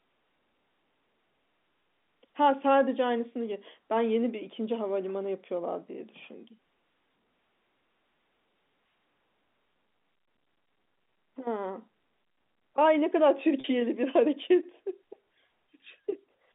Ha sadece aynısını ye- ben yeni bir ikinci havalimanı yapıyorlar diye düşündüm. Ha. Ay ne kadar Türkiye'li bir hareket.